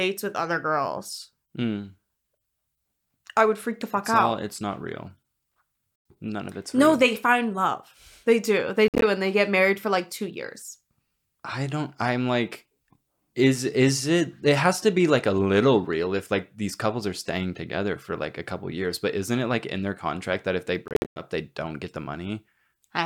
dates with other girls. Mm. I would freak the fuck it's out. All, it's not real. None of it's real. No, they find love. They do. They do, and they get married for like two years. I don't. I'm like is is it it has to be like a little real if like these couples are staying together for like a couple years but isn't it like in their contract that if they break up they don't get the money i